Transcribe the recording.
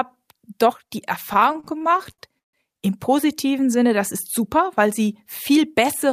habe doch die Erfahrung gemacht, im positiven Sinne, das ist super, weil sie viel bessere